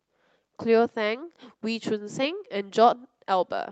Cleo Thang Wee Choon Seng and John Eber